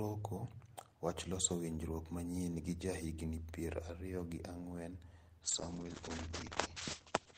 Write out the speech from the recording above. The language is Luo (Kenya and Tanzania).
roko wach loso winjruok manyien gi jahigini pier ariyo gi ang`wen , Samuel Umtiti.